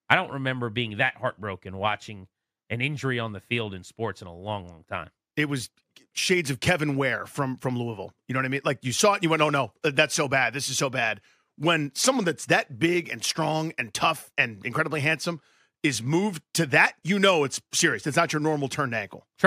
I don't remember being that heartbroken watching an injury on the field in sports in a long, long time. It was shades of Kevin Ware from from Louisville. You know what I mean? Like you saw it, and you went, "Oh no, uh, that's so bad. This is so bad." When someone that's that big and strong and tough and incredibly handsome is moved to that, you know it's serious. It's not your normal turned ankle.